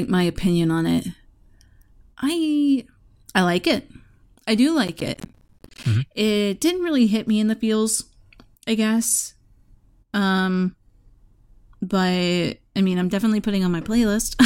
my opinion on it, I I like it. I do like it. Mm-hmm. It didn't really hit me in the feels, I guess. Um but I mean, I'm definitely putting on my playlist